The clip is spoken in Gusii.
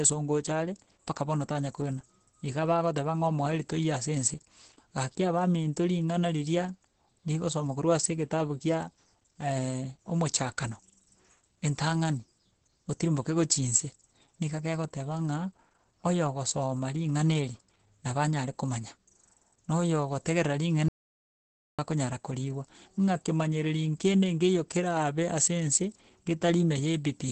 yesu ngochare, mpaka bono tanyakoirana, iga bagoteba ng'a omoeri toiyo ase ense, gaki abaminto ring'ana riria rigosomwa korwa ase egetabu gia omochakana, entang'ani otirimboke gochia nse, niga gegoteba ng'a oyo ogosoma ring'ana eri, nabo anyare komanya, na oyo ogotegerera ring'ana akonyara koriigwa ng'a kemanyereri nkende nkeiyo kerabe ase ense getari ime ya bibiria